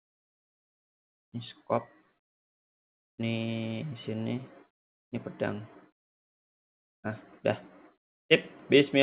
Ini skop. Ini sini. Ini pedang. Nah, udah. Sip.